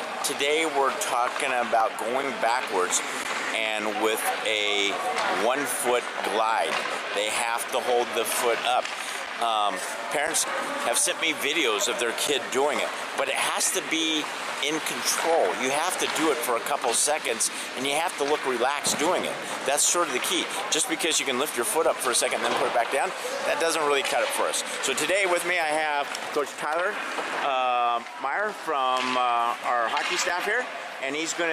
Today we're talking about going backwards and with a one foot glide. They have to hold the foot up. Um, parents have sent me videos of their kid doing it, but it has to be in control. You have to do it for a couple seconds and you have to look relaxed doing it. That's sort of the key. Just because you can lift your foot up for a second and then put it back down, that doesn't really cut it for us. So today with me I have Coach Tyler uh, Maier from uh, our hockey staff here and he's going